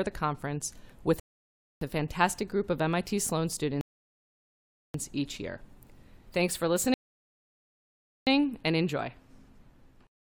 the conference with a fantastic group of MIT Sloan students each year. Thanks for listening and enjoy.